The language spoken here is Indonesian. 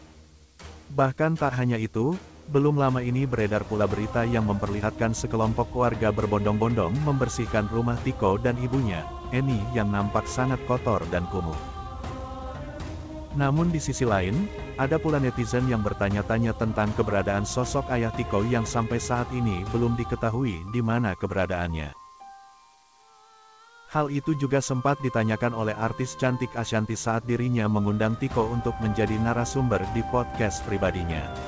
Bahkan tak hanya itu, belum lama ini beredar pula berita yang memperlihatkan sekelompok warga berbondong-bondong membersihkan rumah Tiko dan ibunya, Eni yang nampak sangat kotor dan kumuh. Namun di sisi lain, ada pula netizen yang bertanya-tanya tentang keberadaan sosok ayah Tiko yang sampai saat ini belum diketahui di mana keberadaannya. Hal itu juga sempat ditanyakan oleh artis cantik Ashanti saat dirinya mengundang Tiko untuk menjadi narasumber di podcast pribadinya.